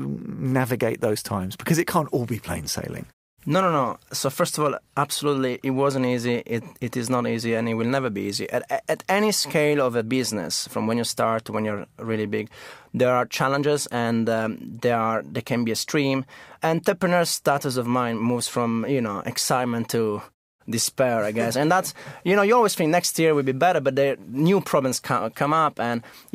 navigate those times? Because it can't all be plain sailing. No, no, no. So first of all, absolutely, it wasn't easy. It, it is not easy, and it will never be easy. At, at any scale of a business, from when you start to when you're really big, there are challenges, and um, there are there can be a stream. Entrepreneur status of mind moves from you know excitement to despair, I guess. and that's, you know, you always think next year will be better, but there new problems come, come up. And,